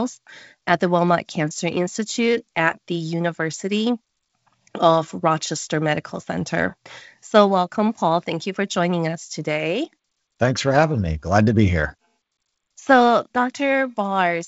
at the Wilmot Cancer Institute at the University of Rochester Medical Center. So, welcome, Paul. Thank you for joining us today. Thanks for having me. Glad to be here. So, Dr. Barr's